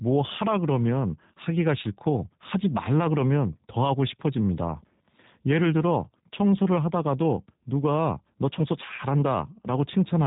뭐 하라 그러면 하기가 싫고 하지 말라 그러면 더 하고 싶어집니다. 예를 들어 청소를 하다가도 누가 너 청소 잘한다 라고 칭찬하면